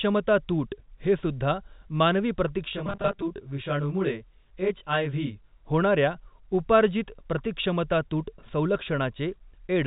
प्रतिक्षमतातूट हेसुद्धा मानवी प्रतिक्षमतातूट विषाणूमुळे एच.आय.व्ही. होणाऱ्या उपार्जित प्रतिक्षमतातूट संलक्षणाचे